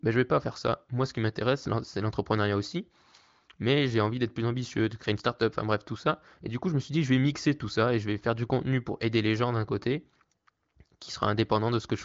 ben, je vais pas faire ça. Moi, ce qui m'intéresse, c'est l'entrepreneuriat aussi mais j'ai envie d'être plus ambitieux, de créer une startup, enfin bref, tout ça. Et du coup, je me suis dit, je vais mixer tout ça et je vais faire du contenu pour aider les gens d'un côté, qui sera indépendant de ce que je